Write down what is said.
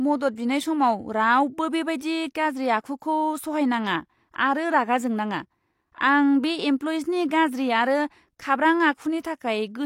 मदद बिनाय समाव रावबो बेबायदि गाज्रि आखुखौ सहायनाङा आरो रागा जोंनाङा। आं बे एमप्ल'इनि गाज्रि आरो खाब्रां आखुनि थाखाय